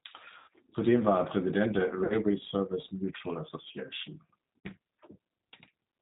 Zudem war er Präsident der "Railway Service Mutual Association".